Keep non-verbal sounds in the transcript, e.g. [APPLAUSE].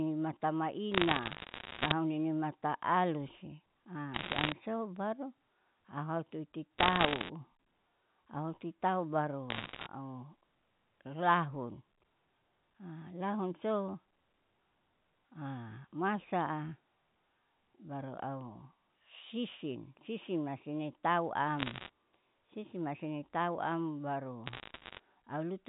mata maina kahaunini matalu si [NOISE] siam sou baru ahauotuiti tau ahoti tau baru au lahun lahun sou [HESITATION] masa baru au sisin sisin masine tau am sisi masine tauam baru